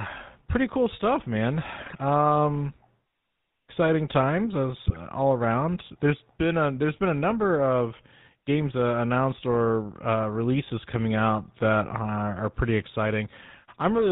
pretty cool stuff, man. Um, exciting times as uh, all around. There's been a there's been a number of games uh, announced or uh, releases coming out that are, are pretty exciting. I'm really